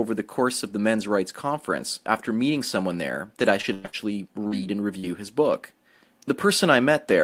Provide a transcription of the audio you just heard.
over the course of the Men's Rights Conference, after meeting someone there, that I should actually read and review his book. The person I met